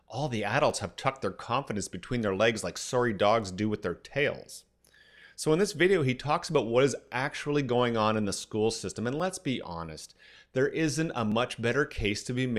all the adults have tucked their confidence between their legs like sorry dogs do with their tails. So in this video, he talks about what is actually going on in the school system. And let's be honest, there isn't a much better case to be